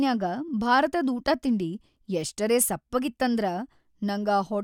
ಭಾರತದ್‌ ಊಟಾತಿಂಡಿ ಎಷ್ಟರೇ ಸಪ್ಪಗಿತ್ತಂದ್ರ ನಂಗ